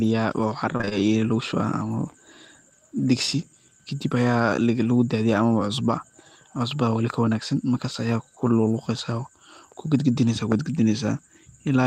liyaa oo caraa aya iyadha lugu shubaa ama digsi kadiib aya lugudadhiya ama wa cusbo, cusba walii ka wanagsaan markas aya ku luqluqeysa kugid gidineysa kugid gidineysa ilaa